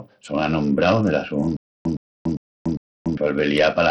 son anombraus delas sus huncionis su albeliá pala